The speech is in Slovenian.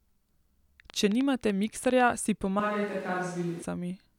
Če nimate mikserja, si pomagajte kar z vilicami.